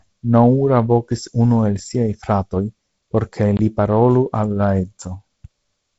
Noura vokis unu el siaj fratoj, por ke li parolu al la edzo.